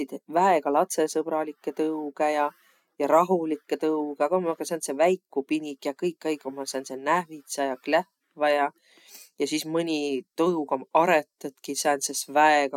väega latsõsõbralikkõ tõugõ ja rahulikkõ tõugõ, aga ommaq ka sääntseq väikuq piniq, kiä kõikaig ommaq sääntseq nähvidsäq ja klähvväq ja. Ja sis mõni tõug om arõtõtki sääntses väega